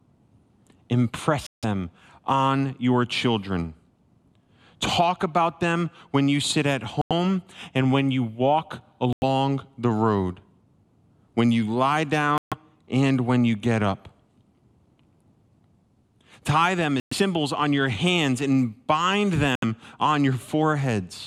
Impress them on your children. Talk about them when you sit at home and when you walk along the road, when you lie down and when you get up. Tie them as symbols on your hands and bind them on your foreheads.